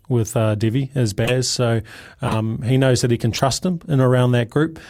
with uh, Devi as Baz, so um, he knows that he can trust him and around that group.